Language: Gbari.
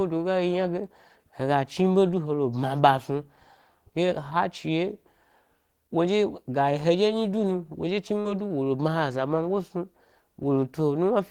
ɓedo ga yi ynage haga chni be du hdo bma ɓa, snu, ko ha chi ye, wodye gayi hedye nyi dunu woɗye chni ɓe du wole bma ha zamango snu wo loto nuwna